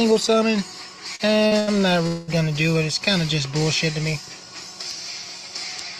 summon. And I'm not gonna do it. It's kind of just bullshit to me.